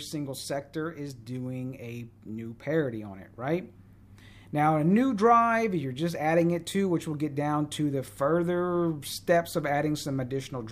single sector is doing a new parity on it, right? Now, a new drive, you're just adding it to, which we'll get down to the further steps of adding some additional